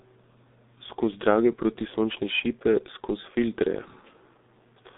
Skoz drage protisončne šipe, skoz filtre.